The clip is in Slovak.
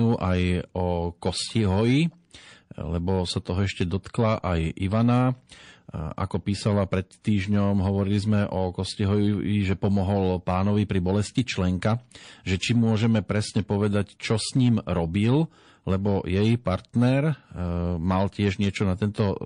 aj o kosti hoji lebo sa toho ešte dotkla aj Ivana. Ako písala pred týždňom, hovorili sme o Kostihovi, že pomohol pánovi pri bolesti členka, že či môžeme presne povedať, čo s ním robil, lebo jej partner e, mal tiež niečo na tento